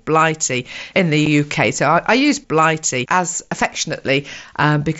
Blighty in the UK. So I, I use Blighty as affectionately um, because